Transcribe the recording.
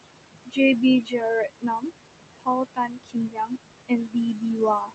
J B Jeyaretnam Paul Tan Kim Liang and Lee Bee Wah